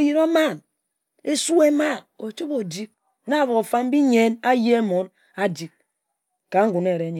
oyiri oman, esu eman, ochibe odik na bofa mbi nyen ayeh monn adik ka ngun-eri nyi